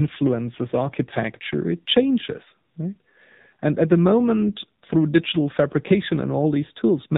influences architecture it changes, right? And at the moment, through digital fabrication and all these tools,